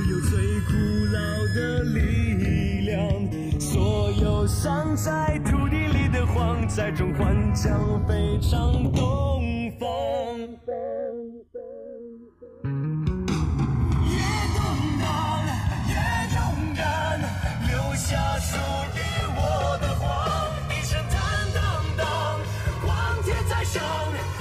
有最古老的力量。所有散在土地里的黄，在中环讲非常东方。